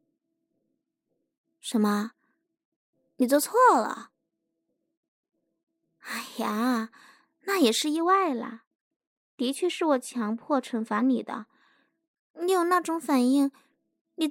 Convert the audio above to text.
什么？你做错了？哎呀，那也是意外啦。的确是我强迫惩罚你的。你有那种反应，你